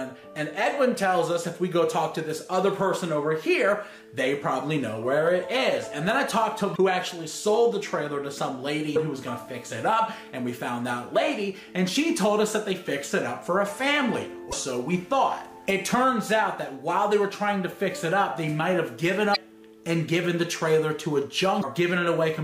and Edwin tells us if we go talk to this other person over here, they probably know where it is. And then I talked to who actually sold the trailer to some lady who was gonna fix it up, and we found that lady, and she told us that they fixed it up for a family, so we thought. It turns out that while they were trying to fix it up, they might have given and given the trailer to a junkyard are giving it away